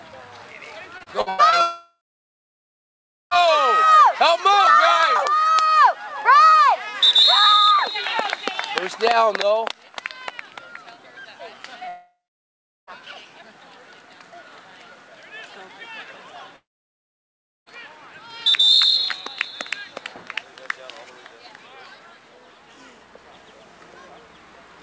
Go, Bradley. Go. Help move, guys. First down, though.